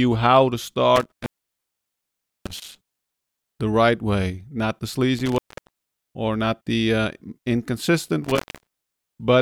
you how to start the right way, not the sleazy or not the uh, inconsistent but